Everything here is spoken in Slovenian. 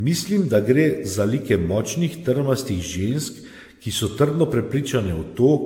Mislim, da gre za like močnih, trmastih žensk, ki so trdno prepričane v to,